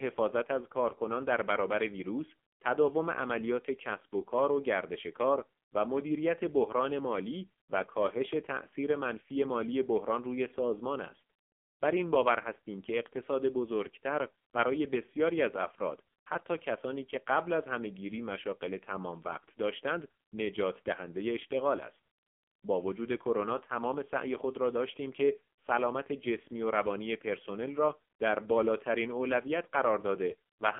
حفاظت از کارکنان در برابر ویروس، تداوم عملیات کسب و کار و گردش کار و مدیریت بحران مالی و کاهش تأثیر منفی مالی بحران روی سازمان است. بر این باور هستیم که اقتصاد بزرگتر برای بسیاری از افراد حتی کسانی که قبل از همهگیری مشاقل تمام وقت داشتند نجات دهنده اشتغال است. با وجود کرونا تمام سعی خود را داشتیم که سلامت جسمی و روانی پرسنل را در بالاترین اولویت قرار داده و